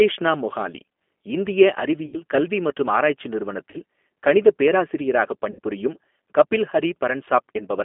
சுதேஷ்னா மொஹாலி இந்திய அறிவியல் கல்வி மற்றும் ஆராய்ச்சி நிறுவனத்தில் கணித பேராசிரியராக பணிபுரியும் கபில் ஹரி பரன்சாப் என்பவரை